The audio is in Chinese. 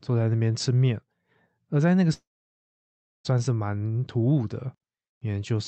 坐在那边吃面。而在那个算是蛮突兀的，因为就